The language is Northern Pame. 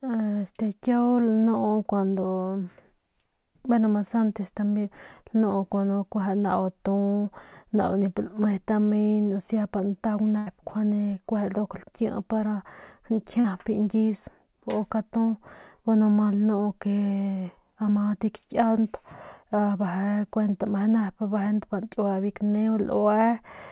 Bueno kia lanu kuando bno mas antes lnu kuando nau atu nau nip lme tamin osea pa ntan nep kueje lkie para nkijiap nyis bu uk atu bu no ma lnu ke ama bi kiant abeje mje nep para nkiue bi kneu lue